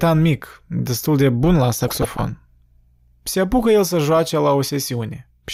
mic, destul de bun la saxofon. Se apucă el să joace la o sesiune